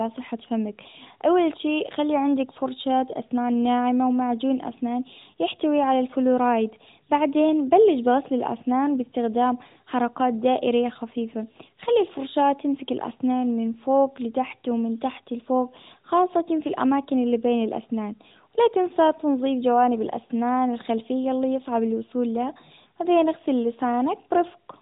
صحة فمك، أول شي خلي عندك فرشاة أسنان ناعمة، ومعجون أسنان يحتوي على الفلورايد، بعدين بلش بغسل للأسنان بإستخدام حركات دائرية خفيفة، خلي الفرشاة تمسك الأسنان من فوق لتحت ومن تحت لفوق ،خاصة في الأماكن اللي بين الأسنان، لا تنسى تنظيف جوانب الأسنان الخلفية اللي يصعب الوصول لها، بعدين إغسل لسانك برفق.